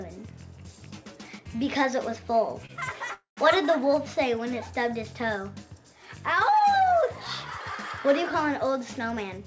Because it was full. What did the wolf say when it stubbed his toe? Ouch! What do you call an old snowman?